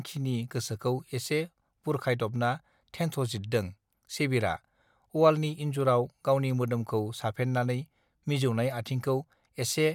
खांखिनि गोसोखौ एसे बुरखायदबना थेन् थज्रिददों सेबिरआ अवालनि इन् जुराव गावनि मोदोमखौ साफेननानै मिजौनाय आथिंखौ एसे